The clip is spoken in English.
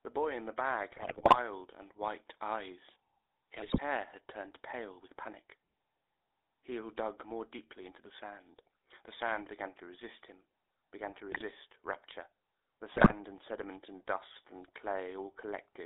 The boy in the bag had wild and white eyes. His hair had turned pale with panic. Heel dug more deeply into the sand. The sand began to resist him, began to resist rupture. The sand and sediment and dust and clay all collected